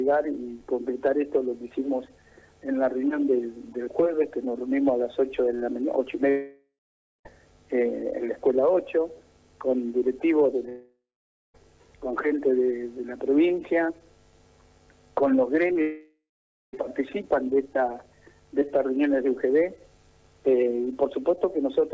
llegar y completar esto lo que hicimos en la reunión del, jueves, que nos reunimos a las 8, de la ocho y media eh, en la escuela 8, con directivos de la con gente de, la provincia, con los gremios participan de esta de estas reuniones de UGD. Eh, y por supuesto que nosotros